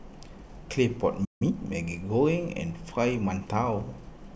Clay Pot Mee Maggi Goreng and Fried Mantou